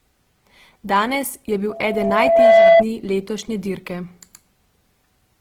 Danes je bil eden najtežjih dni letošnje dirke.